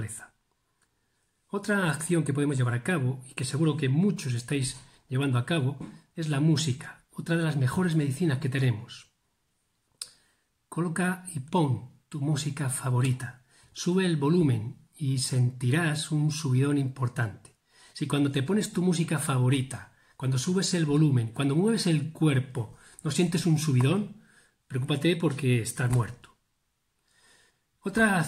naturaleza. Otra acción que podemos llevar a cabo, y que seguro que muchos estáis llevando a cabo, es la música, otra de las mejores medicinas que tenemos. Coloca y pon tu música favorita, sube el volumen y sentirás un subidón importante. Si cuando te pones tu música favorita, cuando subes el volumen, cuando mueves el cuerpo, no sientes un subidón, preocúpate porque estás muerto. Otra